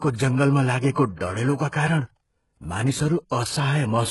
जङ्गलमा लागेको डढेलोका कारण मानिसहरू असहाय